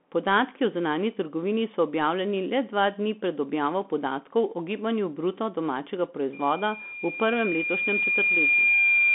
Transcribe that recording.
Podatki o zunanji trgovini so objavljeni le dva dni pred objavo podatkov o gibanju bruto domačega proizvoda v prvem letošnjem četrtletju.